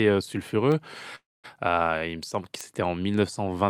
sulfureux. il me semble que c'était en 1921